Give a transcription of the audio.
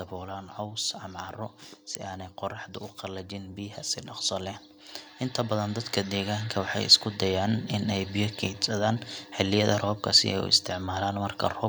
daboolaan caws ama carro si aanay qorraxdu u qalajin biyaha si dhaqso ah. Inta badan dadka deegaanka waxay isku dayaan in ay biyo kaydsadaan xilliyada roobka si ay u isticmaalaan marka